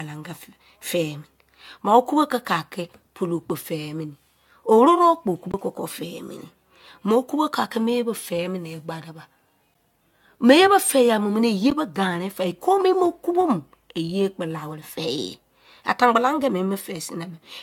fe ma okubo ba ke, pulu kpo fe mene ororo kpo okubo ka femene ye me okubo ka ke me iye bo fe mene ye gba, me iye bo fe a mu mene iye bo ganien fa, eko mo okubo iye kpo la fe ye. Atangbala enge emu fe sin ne